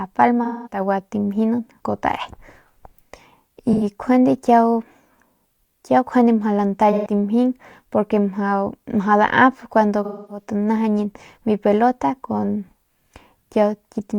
la palma taguan tamjinan te y njuande kiau y kiau njuande mjau lantañ tamjing porque mjau daap kuando tanajañin biu pelota y